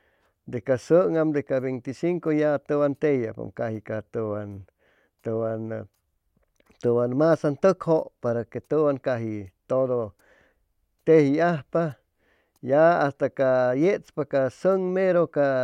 de ca sʉn'am de ca veinticinco ya tʉwan tejiajpam caji ca tʉwan tʉwan tʉwan masaŋ tʉkjʉ para que tʉwan caji todo teji ajpa ya hasta ca yechpa ca sʉŋ mero ca